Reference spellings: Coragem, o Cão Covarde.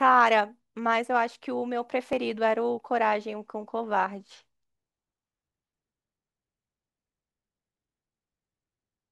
Cara, mas eu acho que o meu preferido era o Coragem, o Cão Covarde.